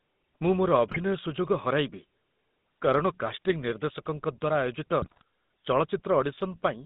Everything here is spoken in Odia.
ମୁଁ ମୋର ଅଭିନୟ ସୁଯୋଗ ହରାଇବି, କାରଣ କାଷ୍ଟିଂ ନିର୍ଦ୍ଦେଶକଙ୍କ ଦ୍ୱାରା ଆୟୋଜିତ ଚଳଚ୍ଚିତ୍ର ଅଡିସନ୍ ପାଇଁ